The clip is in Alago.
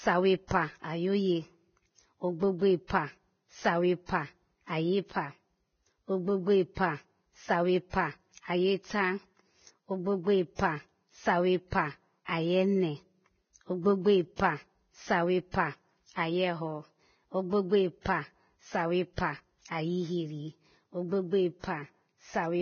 sa wepa ayoye, ogbogbo epa sa wepa ayepa, ogbogbo epa sa wepa ayeta, ogbogbo epa sa wepa ayene, ogbogbo epa sa wepa ayeho, ogbogbo epa sa wepa ayihiri, ogbogbo epa sa